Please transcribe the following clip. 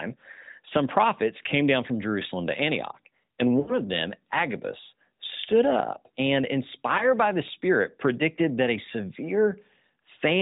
some prophets came down from Jerusalem to Antioch, and of them, Agabus, stood up and, inspired by the Spirit, predicted that a severe